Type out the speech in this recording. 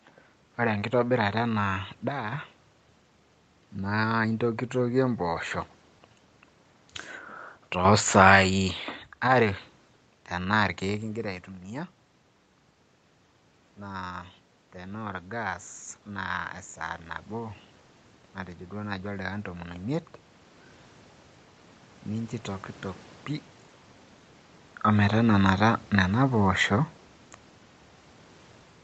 Ore enkitobirata ena `daa naa intokitokie mpoosho, too saai are tenaa ilkiek igira ai tumia naa tenaa ol gas naa esaa nabo matejo duo naaji o ildaikani tomon o miet. Nincho eitokitok pii o metananita nena poosho.